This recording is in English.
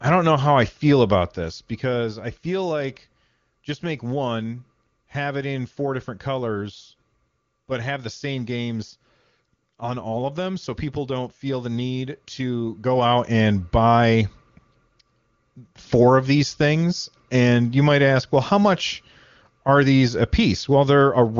I don't know how I feel about this because I feel like just make one, have it in four different colors, but have the same games on all of them so people don't feel the need to go out and buy four of these things. And you might ask, well, how much are these a piece? Well, they're